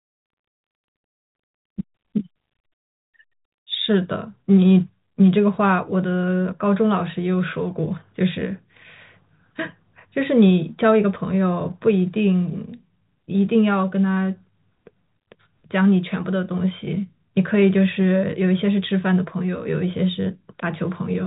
是的。你你这个话，我的高中老师也有说过，就是就是你交一个朋友，不一定一定要跟他。讲你全部的东西。你可以就是有一些是吃饭的朋友，有一些是打球朋友，